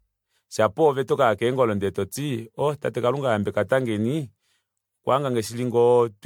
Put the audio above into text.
shapo oove tokaya keengolo ndee toti ohoo tata kalunga yambeka tangeni okwahangane shili ngoo